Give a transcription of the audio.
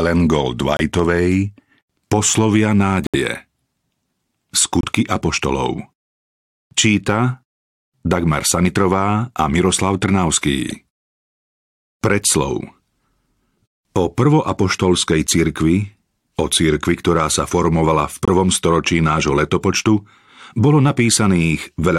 Ellen Gold Whiteovej Poslovia nádeje Skutky apoštolov Číta Dagmar Sanitrová a Miroslav Trnavský Predslov O prvoapoštolskej cirkvi, o cirkvi, ktorá sa formovala v prvom storočí nášho letopočtu, bolo napísaných veľa